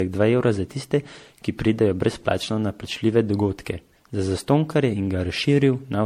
dva evra za tiste, ki pridejo brezplačno na plačljive dogodke, za zastonjkarje, in ga razširil na